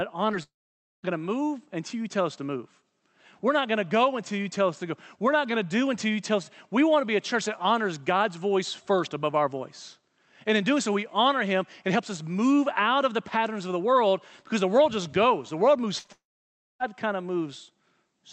that honors going to move until you tell us to move. We're not going to go until you tell us to go. We're not going to do until you tell us. We want to be a church that honors God's voice first above our voice. And in doing so, we honor Him. It helps us move out of the patterns of the world because the world just goes. The world moves kind of moves